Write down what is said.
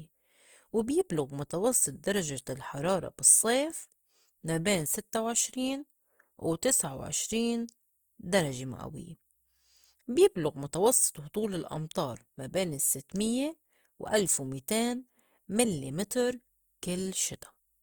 وبيبلُغ متوسّط درجة الحرارة بالصّيف ما بين ستّ وعشرين وتسعة وعشرين درجة مِئويّة. بيبلُغ متوسّط هطول الأمطار ما بين ستميه وألف وميتين مِلِّ مِتِر كل شِتا،